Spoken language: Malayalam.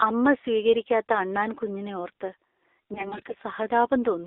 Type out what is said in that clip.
അമ്മ സ്വീകരിക്കാത്ത അണ്ണാൻ കുഞ്ഞിനെ ഓർത്ത് ഞങ്ങൾക്ക് സഹതാപം തോന്നി.